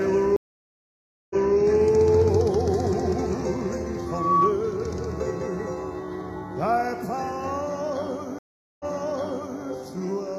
roll thunder. Thy power